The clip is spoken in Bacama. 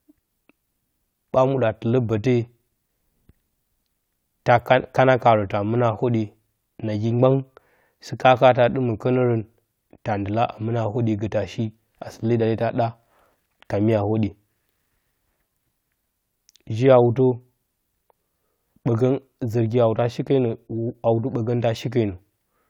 ɓa muɗə a tɨlə ɓətee ta ka kana karə ta mɨna a hwoɗye, nagi mgban sɨkaaka ta ɗɨmə kənərən, ta ndɨla a mɨna a hwoɗy gə ta le ɗate tən ɓa ɗa ka mye ahwoɗye. Ji hawtə, ɓəgəng hawtə ɓəgəng zərgi hawtə a shi kenə i hawtɨ ɓəgəngtə a shi kenə.